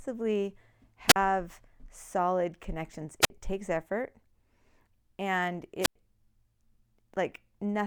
passively have solid connections. It takes effort and it like